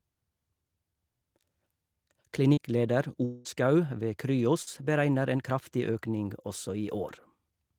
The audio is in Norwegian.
Klinikkleder Ole Schou ved Cryos beregner en kraftig økning også i år.